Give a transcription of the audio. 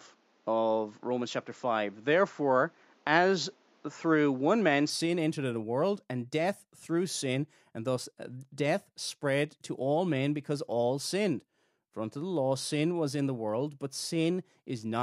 of Romans chapter 5. Therefore, as through one man sin entered into the world, and death through sin, and thus uh, death spread to all men because all sinned. For unto the law sin was in the world, but sin is not